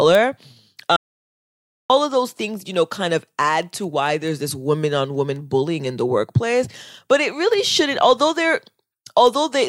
color. all of those things, you know, kind of add to why there's this woman on woman bullying in the workplace. But it really shouldn't, although they're although they,